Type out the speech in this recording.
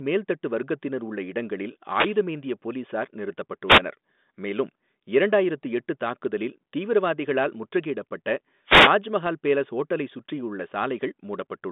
மேல் தட்டு வர்க்கத்தினர் உள்ள இடங்களில் ஆயுதமேந்திய போலீசார் நிறுத்தப்பட்டுள்ளனர், மேலும் இரண்டாயிரத்து எட்டு தாக்குதலில் தீவிரவாதிகளால் முற்றுகையிடப்பட்ட தாஜ்மஹால் பேலஸ் ஹோட்டலை சுற்றியுள்ள சாலைகள் மூடப்பட்டுள்ளன.